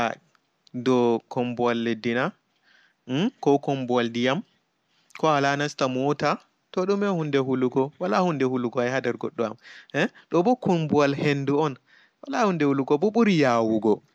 ɗou komɓowal leɗɗi na ko komɓowal ɗiyam ko awala nasta mota too ɗume on hunɗe hulugo wala hunɗe hulugo ai ha nɗer goɗɗo am ɗoɓo komɓowal henɗu on wala hunɗe hulugo ɓo ɓuri yaawugo